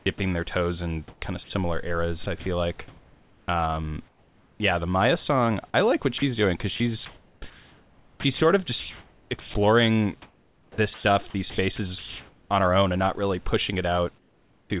dipping their toes in kind of similar eras. I feel like, um, yeah, the Maya song. I like what she's doing because she's she's sort of just exploring this stuff, these spaces on her own, and not really pushing it out too